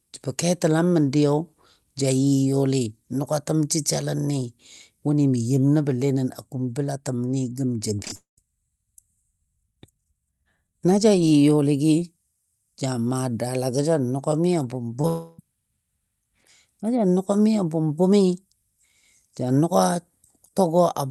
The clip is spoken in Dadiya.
jəbɔ ketəlam məndiyo ja yɨ yɔli nʊgatəm jəjaləni wʊnɨ mən yem nəbɔle nən a kum bəlatəmni gəm ja bəi. Na yɨ yɔlɨgɨ ja maa daalagɔ ja nʊgami a bʊm bʊmi, na ja nʊgami a bʊm bʊmi, ja nʊga kʊtɔgə a